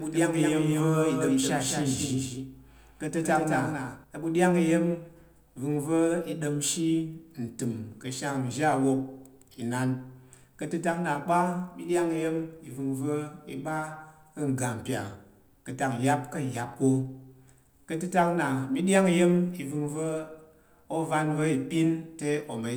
te ɓu ɗyang iya̱n va̱ i ɗamshi ashe nzhi. Ka̱ tətak n’a te ɓu ɗyang iya̱n i va̱ngva̱ i ɗamshi ntam nzhi awop inan. Ka̱tətak n’a kpa̱’ mi ɗya’ng va̱ngva̱ ovan va̱ ipin te oma i